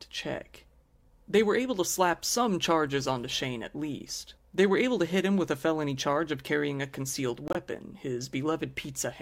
to check. They were able to slap some charges onto Shane at least. They were able to hit him with a felony charge of carrying a concealed weapon, his beloved pizza